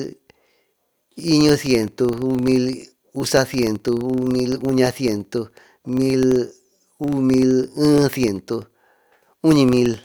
uvimilusasiento, uvimiluñasiento, uvimilehesiento, uñimil.